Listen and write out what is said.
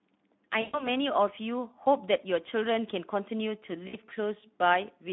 I many of you hope that your children can continue to live close by